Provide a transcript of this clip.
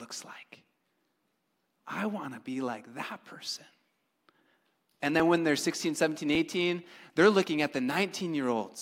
looks like. I want to be like that person. And then when they're 16, 17, 18, they're looking at the 19 year olds